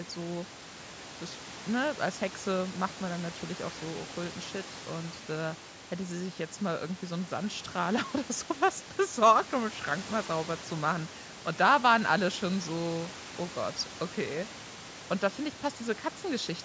so das, ne, als Hexe macht man dann natürlich auch so okkulten Shit und da hätte sie sich jetzt mal irgendwie so einen Sandstrahler oder sowas besorgt, um den Schrank mal sauber zu machen. Und da waren alle schon so, oh Gott, okay. Und da finde ich, passt diese Katzengeschichte